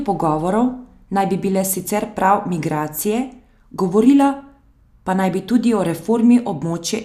pogovorov naj bi bile sicer prav migracije, govorila pa naj bi tudi o reformi območja